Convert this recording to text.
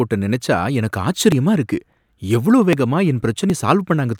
நினைச்சா எனக்கு ஆச்சரியமா இருக்கு எவ்ளோ வேகமா என் பிரச்சனைய சால்வ் பண்ணாங்க